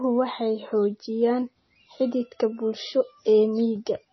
waxay xoojiyaan xidhiidhka bulsho ee miyiga.